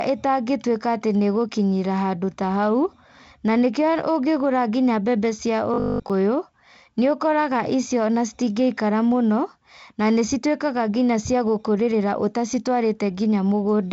ĩtangĩtwĩka atĩ nĩgũkinyĩra handũ ta hau, nanĩkĩo ũngĩgũra mbembe nginya cia ũgĩkũyũ nĩũkoraga icio ona citingĩikara mũno, na nĩcitwĩkaga nginya cia gũkũrĩrira ũtacitwarĩte nginya mũgũnda,